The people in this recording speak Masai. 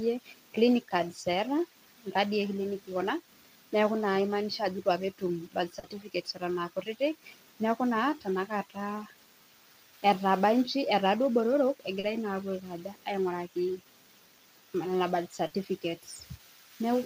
ekilini neaku naa imaanisha ajo eitu apa etum birthcertificate aa kutiti niaku naa tenakata etaba inji egirai naa ainguraki nene birthcertificate neaku